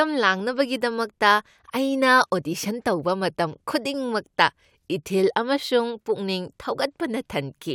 ꯂꯥꯡꯅꯕꯒꯤꯗꯃꯛꯇ ꯑꯩꯅ ꯑꯣꯗꯤꯁꯟ ꯇꯧꯕ ꯃꯇꯝ ꯈꯨꯗꯤꯡꯃꯛꯇ ꯏꯊꯤꯜ ꯑꯃꯁꯨꯡ ꯄꯨꯛꯅꯤꯡ ꯊꯧꯒꯠꯄꯅ ꯊꯟꯈꯤ